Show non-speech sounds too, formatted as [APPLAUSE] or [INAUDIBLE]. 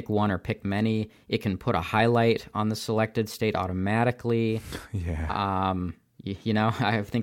one or pick many, it can put a highlight on the selected state automatically. [LAUGHS] Yeah. Um, you, you know, [LAUGHS] I think